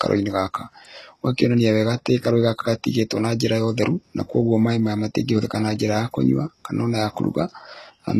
karũinĩ gaka. Gũgakĩonania wega atĩ karũĩ gaka gatiigĩtwo na njĩra ya ũtheru na kwoguo maĩ maya matingĩhũthĩka na njĩra ya kũnyua kana ona ya kũruga